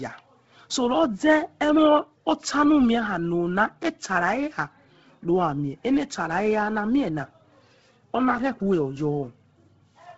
so loze emo oja lumie kha lona aisa ra aiya na mie una aisa ra aiya na regwue oyo